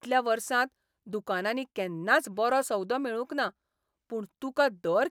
इतल्या वर्सांत दुकानांनी केन्नाच बरो सौदो मेळूंक ना पूण तुका दर